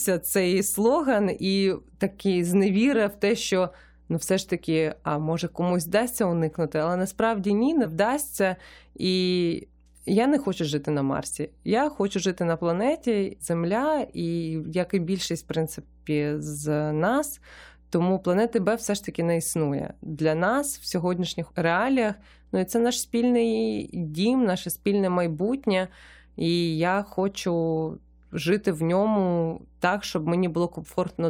цей слоган і такий зневірив те, що ну все ж таки, а може комусь вдасться уникнути, але насправді ні, не вдасться. І я не хочу жити на Марсі. Я хочу жити на планеті Земля, і як і більшість, в принципі, з нас. Тому планети Б все ж таки не існує для нас в сьогоднішніх реаліях. Ну і це наш спільний дім, наше спільне майбутнє. І я хочу жити в ньому так, щоб мені було комфортно